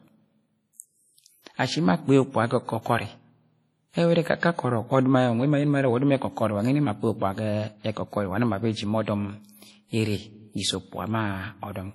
ashi emo akpẹ yẹ ukpuga ga ekọkọri, ewe ẹrẹ ga ake ọrọk ọdọm ayo nwẹ emo ayẹnẹ, mọ arẹ wa ọdọm ẹkokọri wa nwẹ ẹna emo akpe yẹ ukpuga ga ẹkọkọri ẹwẹ ẹrẹ ga akẹ ọrọk ọdọm ayọ nwẹ emo ayẹnẹ mọ arẹ wa ọdọm ẹkọkọri wa nwẹ ẹna emo akpe yẹ ukpuga ga ẹkokori wa nẹ ma beji ma ọdọm ere issẹ ukpuga ma ọdọm